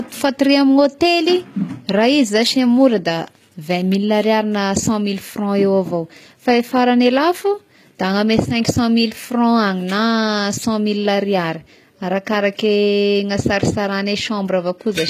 fatoria amign'ny hôtely raha izy zashy mora da vingt mille ariary na cent mille franc eo avao, fa eh faragny e lafo da agny amin'ny cinq cent mille franc agny na cent mille ariary arakarake ny hasarasarane chambre avao koa